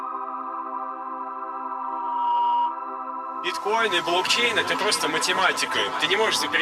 Биткоин и блокчейн это просто математика. Ты не можешь запретить